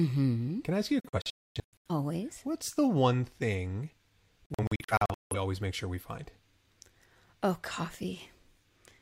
Mm-hmm. Can I ask you a question? Always. What's the one thing when we travel that we always make sure we find? Oh, coffee.